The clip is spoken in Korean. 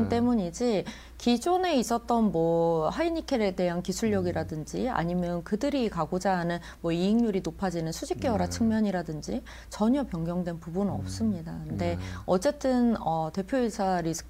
때문이지 기존에 있었던 뭐 하이니켈에 대한 기술력이라든지 음. 아니면 그들이 가고자 하는 뭐 이익률이 높아지는 수직 계열화 네. 측면이라든지 전혀 변경된 부분은 음. 없습니다. 근데 네. 어쨌든 어, 대표이사